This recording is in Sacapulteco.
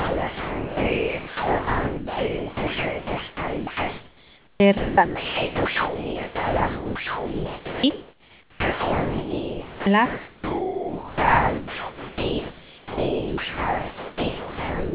cher reta'mxiik q'alaj